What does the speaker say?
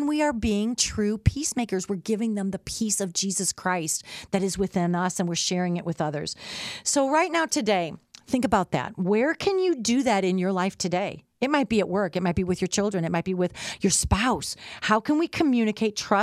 we are being true peacemakers. We're giving them the peace of Jesus Christ that is within us and we're sharing it with others. So, right now, today, think about that. Where can you do that in your life today? It might be at work, it might be with your children, it might be with your spouse. How can we communicate trust,